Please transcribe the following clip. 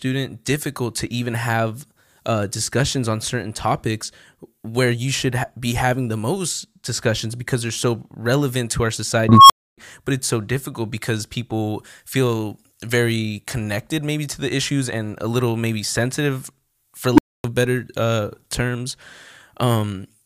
student difficult to even have uh, discussions on certain topics where you should ha- be having the most discussions because they're so relevant to our society But it's so difficult because people feel very connected maybe to the issues and a little maybe sensitive for of better uh, terms. Um,